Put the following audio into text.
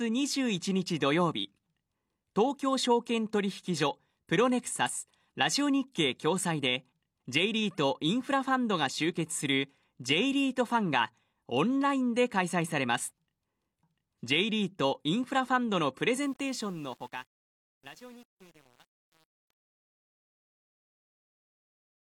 21日土曜日東京証券取引所プロネクサスラジオ日経共催で J リートインフラファンドが集結する J リートファンがオンラインで開催されます J リートインフラファンドのプレゼンテーションのほかラジオ日経でもおなじみの講師陣による特別講演もあります